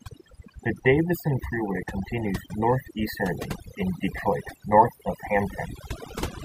The Davison Freeway continues northeasterly in Detroit north of Hamtramck.